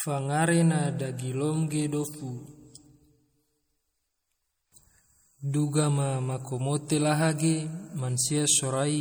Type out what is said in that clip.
Fangare na dagilom ge dofu, duga maku mote laha ge, mansia sorai